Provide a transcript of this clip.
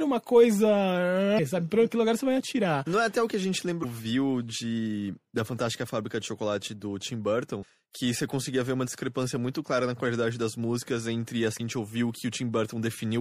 uma coisa. Sabe? Pra que lugar você vai atirar? Não é até o que a gente lembra, ouviu de da Fantástica Fábrica de Chocolate do Tim Burton. Que você conseguia ver uma discrepância muito clara na qualidade das músicas entre as gente ouviu, que o Tim Burton definiu